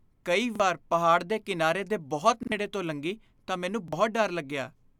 ਕਈ ਵਾਰ ਪਹਾੜ ਦੇ ਕਿਨਾਰੇ ਦੇ ਬਹੁਤ ਨੇੜੇ ਤੋਂ ਲੰਘੀ ਤਾਂ ਮੈਨੂੰ ਬਹੁਤ ਡਰ ਲੱਗਿਆ।